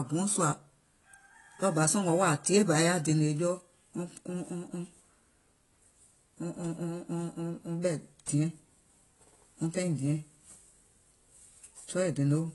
guùŋ sùȧ, ɗɔɔ bȧ sɔ̀ngɔ̀ wàà tìyèe bà è yaà dìnìè jɔɔ wɔŋ ɓɛ̀ diɛŋ, wɔŋ pɛìŋ diɛŋ,